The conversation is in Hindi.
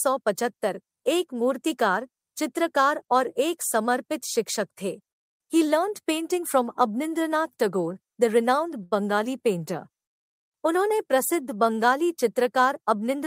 1975, एक मूर्तिकार, चित्रकार और एक समर्पित शिक्षक थे He learned painting from Abnindranath Tagore, the renowned Bengali painter. उन्होंने प्रसिद्ध बंगाली चित्रकार अबनिंद्रनाथ